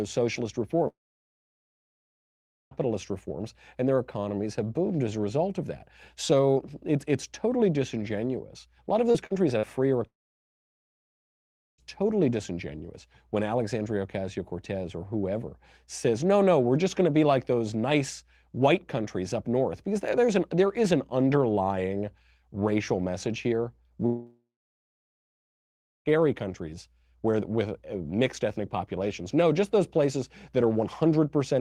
those socialist reforms. capitalist reforms, and their economies have boomed as a result of that. So it, it's totally disingenuous. A lot of those countries have freer totally disingenuous when Alexandria Ocasio Cortez or whoever says, no, no, we're just going to be like those nice white countries up north, because there's an, there is an underlying racial message here, which scary countries where with uh, mixed ethnic populations. No, just those places that are 100%